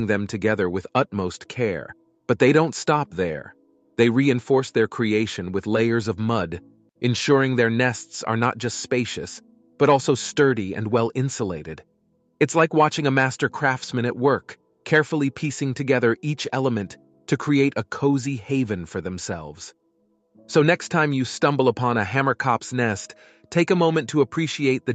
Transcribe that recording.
them together with utmost care. But they don't stop there. They reinforce their creation with layers of mud, ensuring their nests are not just spacious, but also sturdy and well insulated. It's like watching a master craftsman at work, carefully piecing together each element to create a cozy haven for themselves. So next time you stumble upon a hamerkop's nest, take a moment to appreciate the